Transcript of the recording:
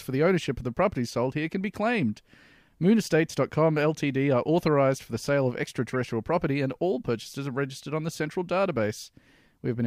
for the ownership of the property sold here can be claimed. Moonestates.com Ltd are authorized for the sale of extraterrestrial property and all purchases are registered on the central database. We have been